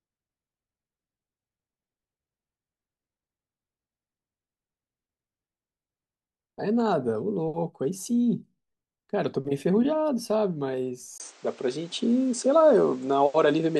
Aí nada, ô louco, aí sim. Cara, eu tô bem enferrujado, sabe? Mas dá pra gente, sei lá, eu, na hora livre é